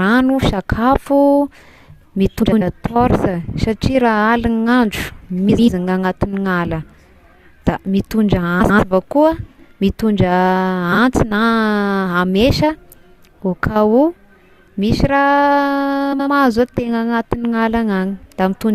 ragno sakafo, mitondra torsa satria raha aligny ny andro mizigna ny anatign'ala ,da mitondra ansy avao koa, mitondra antsy na amesa au cas ou misy raha mahazo an-tegna agnatin'gny ala agnany, da mitondra